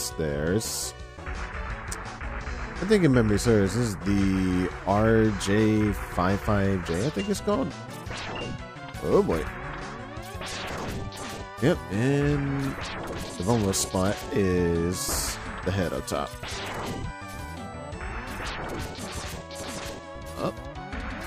there's... I think in memory serves, this is the RJ55J, I think it's called. Oh boy. Yep, and the vulnerable spot is the head up top. Oh.